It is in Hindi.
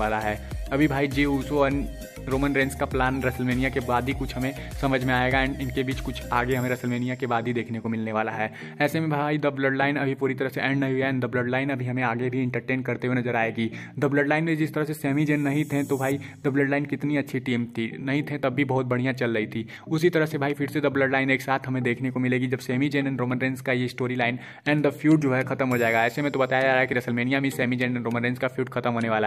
वाला है है अभी भाई जे ऊसो रोमन रेंस का प्लान रसलमेनिया के बाद ही कुछ हमें समझ में आएगा एंड इनके बीच कुछ आगे हमें रसलमेनिया के बाद ही देखने को मिलने वाला है ऐसे में भाई द ब्लड लाइन अभी पूरी तरह से एंड नहीं हुआ एंड द ब्लड लाइन अभी हमें आगे भी इंटरटेन करते हुए नजर आएगी द ब्लड लाइन में जिस तरह से सेमी जेन नहीं थे तो भाई द ब्लड लाइन कितनी अच्छी टीम थी नहीं थे तब भी बहुत बढ़िया चल रही थी उसी तरह से भाई फिर से द ब्लड लाइन एक साथ हमें देखने को मिलेगी जब Sami Zayn and Roman Reigns का ये storyline and the feud जो है खत्म हो जाएगा ऐसे में तो बताया जा रहा है कि रसलमेनिया में Sami Zayn and Roman Reigns का फ्यूड खत्म होने वाला